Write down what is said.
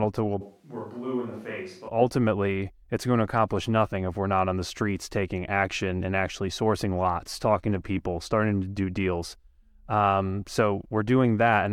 till we're blue in the face. But ultimately, it's going to accomplish nothing if we're not on the streets taking action and actually sourcing lots, talking to people, starting to do deals. Um, so we're doing that, and